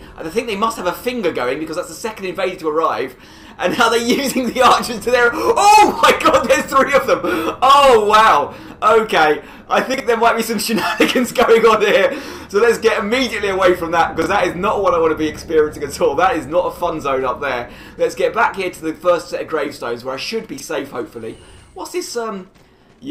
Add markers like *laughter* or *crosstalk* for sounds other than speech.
And I think they must have a finger going because that's the second invader to arrive. And now they're *laughs* using the archers to their... Oh my god, there's three of them! Oh wow! Okay, I think there might be some *laughs* shenanigans going on here. So let's get immediately away from that because that is not what I want to be experiencing at all. That is not a fun zone up there. Let's get back here to the first set of gravestones where I should be safe, hopefully. What's this, um...